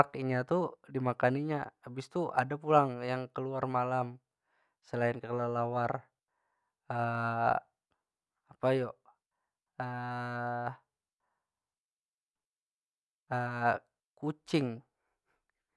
inya tu dimakaninya. Habis tu ada pulang yang keluar malam selain kelelawar, apa yu? kucing.